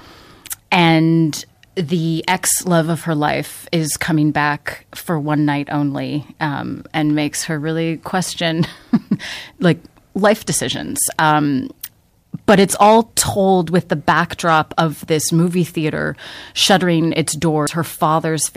And the ex love of her life is coming back for one night only um, and makes her really question like life decisions. Um, but it's all told with the backdrop of this movie theater shuttering its doors. her father's